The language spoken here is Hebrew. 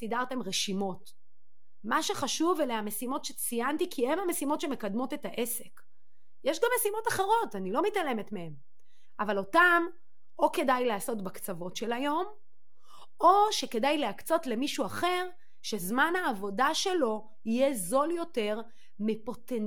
סידרתם רשימות. מה שחשוב אלה המשימות שציינתי, כי הן המשימות שמקדמות את העסק. יש גם משימות אחרות, אני לא מתעלמת מהן, אבל אותן או כדאי לעשות בקצוות של היום, או שכדאי להקצות למישהו אחר שזמן העבודה שלו יהיה זול יותר מפוטנציאל